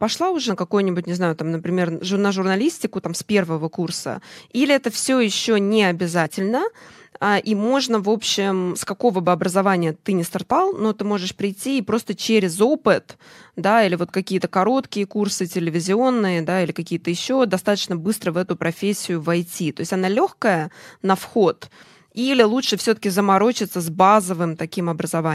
пошла уже на какой-нибудь, не знаю, там, например, на журналистику там с первого курса, или это все еще не обязательно, а, и можно, в общем, с какого бы образования ты не стартовал, но ты можешь прийти и просто через опыт, да, или вот какие-то короткие курсы телевизионные, да, или какие-то еще, достаточно быстро в эту профессию войти. То есть она легкая на вход, или лучше все-таки заморочиться с базовым таким образованием